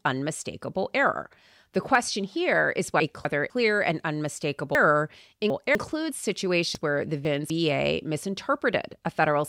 unmistakable error. The question here is whether a clear and unmistakable error includes situations where the VA misinterpreted a federal